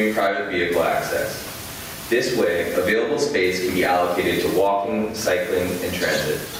private vehicle access. This way, available space can be allocated to walking, cycling, and transit.